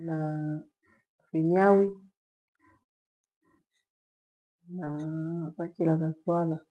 na vinyawi na ghachilaghathwala